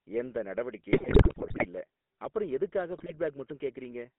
எந்த நடவடிக்கையும் எடுக்கப்போறது இல்ல, அப்பறம் எதுக்காக ஃபீட்பேக் மட்டும் கேக்கறீங்க